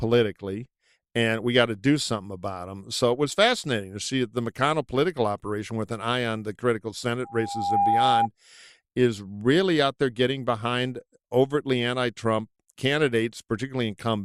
politically, and we got to do something about him. So it was fascinating to see that the McConnell political operation with an eye on the critical Senate races and beyond is really out there getting behind overtly anti-Trump candidates, particularly incumbents.